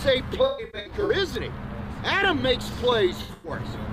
a playmaker, isn't he? Adam makes plays for